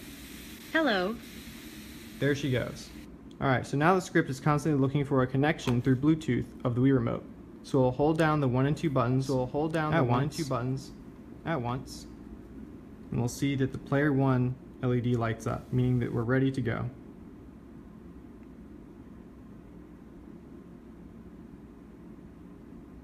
Hello. There she goes. Alright, so now the script is constantly looking for a connection through Bluetooth of the Wii Remote. So we'll hold down the 1 and 2 buttons at once. And we'll see that the player 1 LED lights up, meaning that we're ready to go.